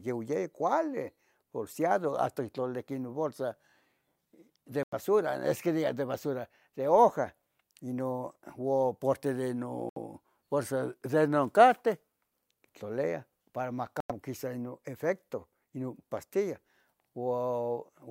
youyayi bien preparado bolsiado, hasta oquitlolilihqueh no bolsa de basura, esque diga de basura, de hoja inon oporte de no borsa de non carte tloliah para mahcamo quisa inon efecto, inon pastilla, uan